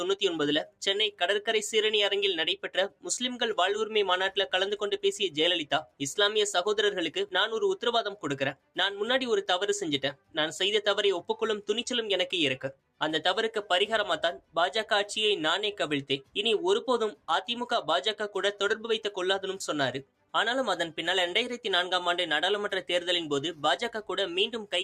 தொண்ணூற்றி ஒன்பதுல சென்னை கடற்கரை சீரணி அரங்கில் நடைபெற்ற முஸ்லிம்கள் வாழ்வுரிமை மாநாட்டில் கலந்து கொண்டு பேசிய ஜெயலலிதா இஸ்லாமிய சகோதரர்களுக்கு நான் ஒரு உத்தரவாதம் கொடுக்கிறேன் நான் முன்னாடி ஒரு தவறு செஞ்சுட்டேன் நான் செய்த தவறை ஒப்புக்கொள்ளும் துணிச்சலும் எனக்கு இருக்கு அந்த தவறுக்கு பரிகாரமா தான் பாஜக ஆட்சியை நானே கவிழ்த்தேன் இனி ஒருபோதும் அதிமுக பாஜக கூட தொடர்பு வைத்துக் கொள்ளாதனும் சொன்னாரு ஆனாலும் அதன் பின்னால் இரண்டாயிரத்தி நான்காம் ஆண்டு நாடாளுமன்ற தேர்தலின் போது பாஜக கூட மீண்டும்